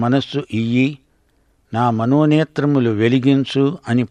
మనస్సు ఇయ్యి నా మనోనేత్రములు వెలిగించు అని